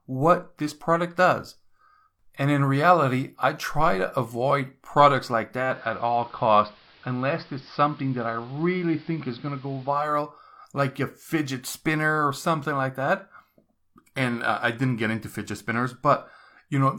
what this product does. And in reality, I try to avoid products like that at all cost unless it's something that I really think is going to go viral, like a fidget spinner or something like that. And uh, I didn't get into fidget spinners, but you know,